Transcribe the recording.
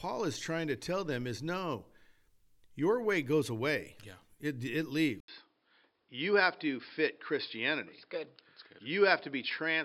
Paul is trying to tell them is no your way goes away yeah it it leaves you have to fit Christianity it's good. It's good you have to be